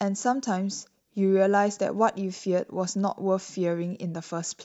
and sometimes you realise that what you feared was not worth fearing in the first